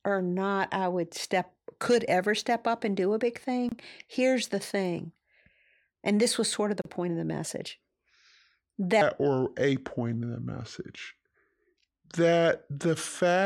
or not I would step could ever step up and do a big thing, here's the thing. And this was sort of the point of the message that or a point in the message that the fact